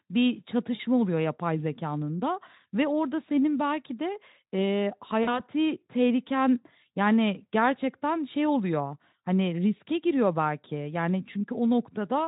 bir çatışma oluyor yapay zekanın da ve orada senin belki de eee, hayati tehliken yani gerçekten şey oluyor. Hani riske giriyor belki. Yani çünkü o noktada